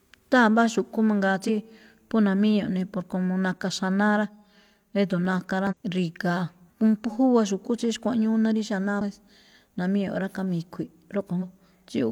Xtáa mbáa xu̱kú mangaa, phú namíñuꞌ eꞌne, poke como naka xanáá rá, édo̱ naka rá, ri̱ga̱a̱. Mm phú júwa xu̱kú tsí xkuaꞌñúú ná rí xanáá pues, naníñu ráká mi̱khui̱ꞌ, rúꞌkho̱ jngóo tsíyoꞌ